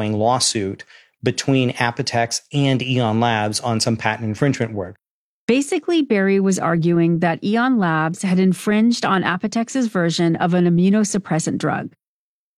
lawsuit between Apotex and Eon Labs on some patent infringement work. Basically, Barry was arguing that Eon Labs had infringed on Apotex's version of an immunosuppressant drug.